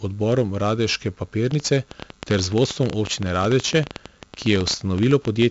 odborom radeške papirnice ter z vodstvom občine Radeče, ki je ustanovilo podjetje